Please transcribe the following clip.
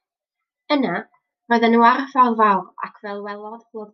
Yna roedden nhw ar y ffordd fawr ac fel welodd gloddiau